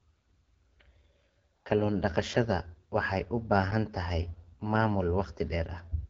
Kallun daqashada waxay u baahan tahay maamul waqti dheer ah.